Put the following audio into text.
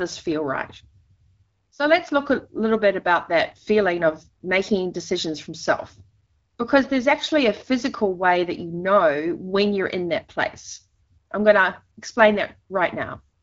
this feel right? So let's look a little bit about that feeling of making decisions from self because there's actually a physical way that you know when you're in that place. I'm going to explain that right now.